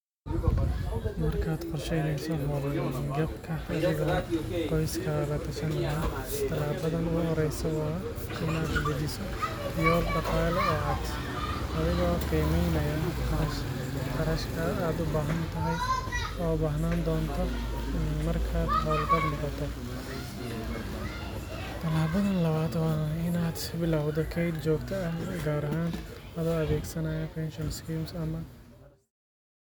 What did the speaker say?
Marka aad qoraheyneso oo a latashaneyo qoskaga sihabada ogu horeso waa in aa dajiso qoskaga adhigo qimeynaya qarashka oo u bahnan donto, tilabaada lawad waa in aa bilawdo ked lawad atho adhegsanaya